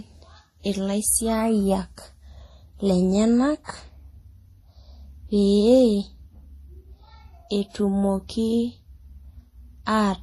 ilaisiayak lenyenak pee etumoki